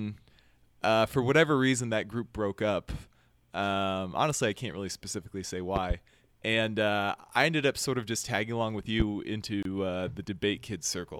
uh, for whatever reason, that group broke up. Um, honestly, I can't really specifically say why. And uh, I ended up sort of just tagging along with you into uh, the debate kids circle.